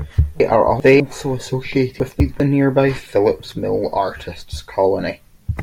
They are also associated with the nearby Phillips Mill artists colony.